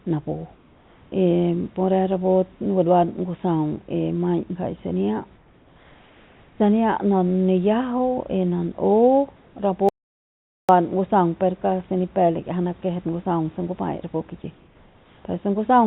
napu y pore rapu buruan ngusaung y maiñ ngjai sania, sania na nikiajau y nan'u rapu buruan ngusaung per pep se ni pe likiajam manakje se ngusaung ngupai rapu re kikjit per se ngusaung